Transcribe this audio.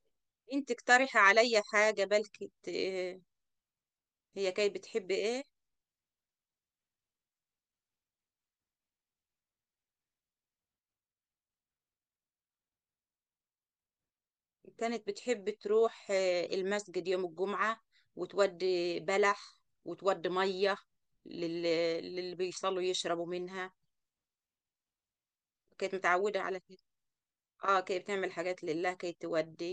أنت اقترحي عليا حاجة بلكي ت- هي كانت بتحب إيه كانت بتحب تروح آه، المسجد يوم الجمعة وتودي بلح وتودي مية لل- للي بيصلوا يشربوا منها كانت متعودة على كده اه كانت بتعمل حاجات لله كانت تودي